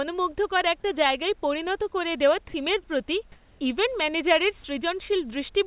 মনোমুগ্ধকর একটা জায়গায় পরিণত করে দেওয়া থিমের প্রতি ইভেন্ট ম্যানেজারের সৃজনশীল